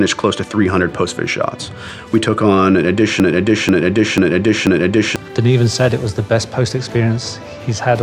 close to 300 post-viz shots. We took on an additional even said it was the best post experience he's had